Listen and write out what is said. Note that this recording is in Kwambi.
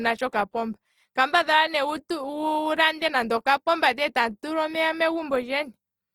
okapomba, kambadhala ne wu- wu lande nande oka pomba ndele tamu tula omeya megumbo lyeni,